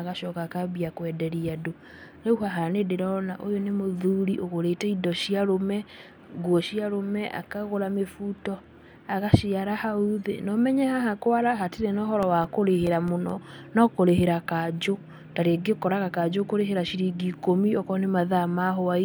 agacoka akambia kwenderia andũ. Rĩu haha nĩ ndĩrona ũyũ nĩ mũthuri ũgũrĩte indo cia arũme, nguo cia arũme, akagũra mĩbuto, agaciara hau thĩ. Na ũmenye haha kwara hatirĩ na ũhoro wa kũrĩhĩra mũno. No kũrĩhĩra kanjũ. Ta rĩngĩ ũkoraga ũkũrĩhĩra ciringi ikũmi okorwo nĩ mathaa ma